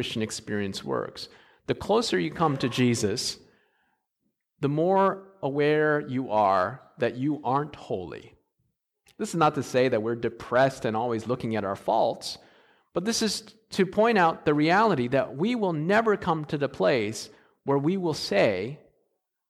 Christian experience works. The closer you come to Jesus, the more aware you are that you aren't holy. This is not to say that we're depressed and always looking at our faults, but this is to point out the reality that we will never come to the place where we will say,